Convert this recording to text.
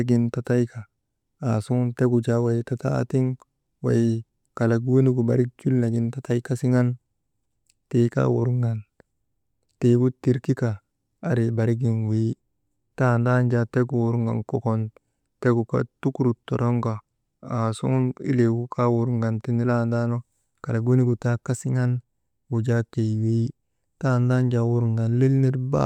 tegin tatayka aasuŋun tegu jaa wey tataatiŋ way kalak wenigu barik jul nagin tatay kasiŋan tii kaa wurŋan tiigu tirkika ari barigin weyi, taanda nu jaa tegu wurŋan kokon tegu kot tukuruk torŋka aasuŋun ileegu kaa wurŋan tinilandaanu kalak wenigu taa kasiŋan wujaa keyi weyi, tandaan jaa wurŋan lel ner baar